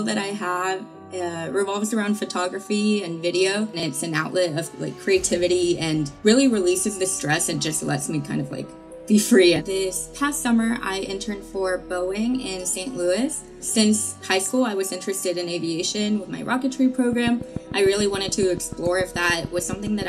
that I have uh, revolves around photography and video. And it's an outlet of like creativity and really releases the stress and just lets me kind of like be free. This past summer, I interned for Boeing in St. Louis. Since high school, I was interested in aviation with my rocketry program. I really wanted to explore if that was something that